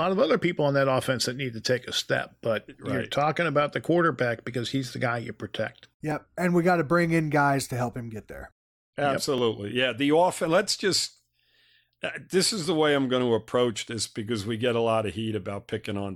lot of other people on that offense that need to take a step, but right. you're talking about the quarterback because he's the guy you protect. Yep, and we got to bring in guys to help him get there. Absolutely, yep. yeah. The offense. Let's just. Uh, this is the way I'm going to approach this because we get a lot of heat about picking on